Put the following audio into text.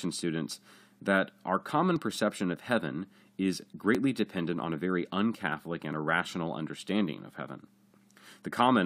students that our common perception of heaven is greatly dependent on a very uncatholic and irrational understanding of heaven. The common